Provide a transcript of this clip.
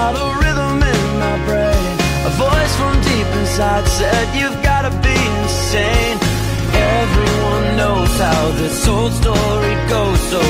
out side said you've gotta be insane Everyone knows how this old story goes So